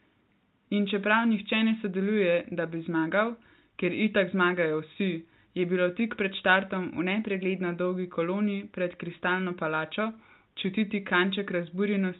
In čeprav nihče ne sodeluje, da bi zmagal, ker itak zmagajo vsi, je bilo tik pred štartom v nepregledno dolgi koloni pred Kristalno palačo čutiti kanček razburjenosti